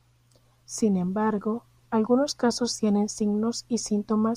Sin embargo, algunos casos tienen signos y síntomas